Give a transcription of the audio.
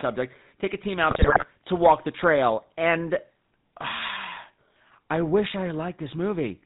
subject, take a team out there to walk the trail. And uh, I wish I liked this movie